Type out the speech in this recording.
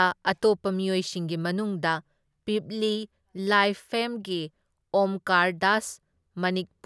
ꯑꯇꯣꯞꯄ ꯃꯤꯑꯣꯏꯁꯤꯡꯒꯤ ꯃꯅꯨꯡꯗ ꯄꯤꯞꯂꯤ ꯂꯥꯏꯚ ꯐꯦꯝꯒꯤ ꯑꯣꯝꯀꯥꯔ ꯗꯥꯁ ꯃꯅꯤꯛꯄꯨꯔꯤ